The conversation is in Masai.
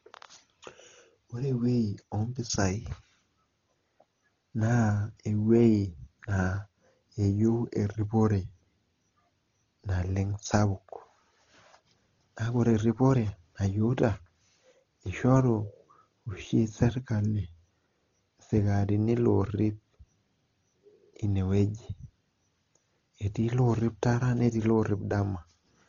Ore eweji oompisai naa eweji neyieu eripore naleng sapuk, aa ore eripore nayieu naa kishoru sirkali sikarini oorip ineweji. etii loorip tara netii loorip dama